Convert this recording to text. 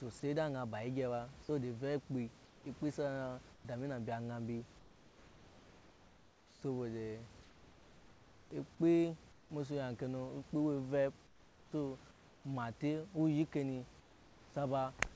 susui da ana subo do ove kpi ekpi sana dami na bii ana bi sobo de akpi muso ya kenu okpi wo vep so mate uyike ni saba